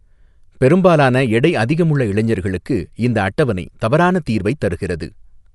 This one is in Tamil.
பெரும்பாலான எடை அதிகமுள்ள இளைஞர்களுக்கு இந்தஅட்டவணை தவறான தீர்வை தருகிறது.